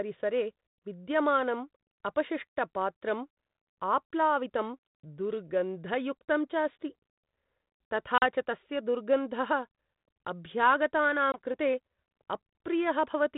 परिसरे विद्यमानं अपशिष्टपात्रं आप्लावितं, दुर्गन्धयुक्तं च अस्ति, तथा च तस्य दुर्गन्धः अभ्यागतानां कृते अप्रियः भवति।